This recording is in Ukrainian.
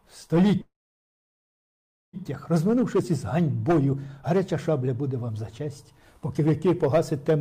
століттях, розминувшись із ганьбою, гаряча шабля буде вам за честь, поки віки погасить темний